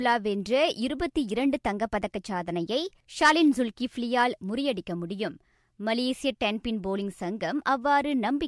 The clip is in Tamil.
வென்ற இருபத்தி இரண்டு தங்கப்பதக்க சாதனையை ஷாலின் ஜுல்கிஃப்லியால் முறியடிக்க முடியும் மலேசிய டென்பின் போலிங் சங்கம் அவ்வாறு நம்பிக்கை